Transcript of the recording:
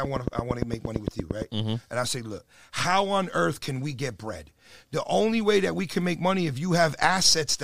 want to I want to make money with you, right? Mm-hmm. And I say, look, how on earth can we get bread? The only way that we can make money if you have assets that